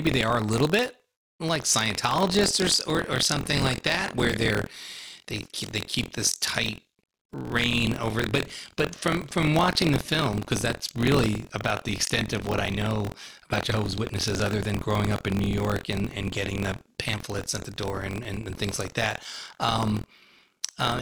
they are a little bit like Scientologists or, or, or something like that, where they're they keep, they keep this tight rein over. But but from from watching the film, because that's really about the extent of what I know about Jehovah's Witnesses, other than growing up in New York and and getting the pamphlets at the door and and, and things like that. Um, uh,